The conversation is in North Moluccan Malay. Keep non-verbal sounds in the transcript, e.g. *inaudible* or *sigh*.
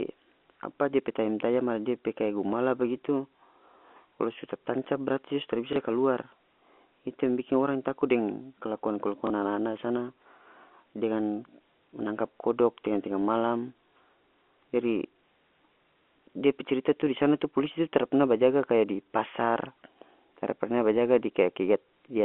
apa depe tajam-tajam ada dia pe kaya gumala bagitu kalu so ta tancap berarti dia so tara bisa kaluar itu yang bikin orang tako deng kalakuan-kalakuan ana-ana sana dengan menangkap kodok tenga-tenga malam jadi depe cerita tu di sana tu polisi itu tara perna bajaga kaya di pasar tara perna bajaga di kaya *hesitation*